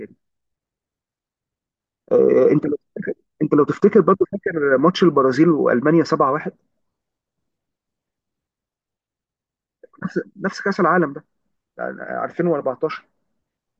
دي آه، انت لو تفتكر انت لو تفتكر برضه فاكر ماتش البرازيل والمانيا 7-1 نفس نفس كاس العالم ده 2014